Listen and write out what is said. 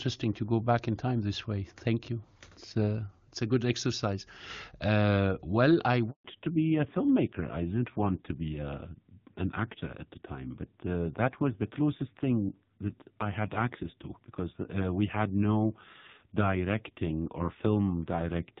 interesting to go back in time this way. Thank you. It's, uh, it's a good exercise. Uh, well, I wanted to be a filmmaker. I didn't want to be a an actor at the time, but uh, that was the closest thing that I had access to because uh, we had no directing or film directing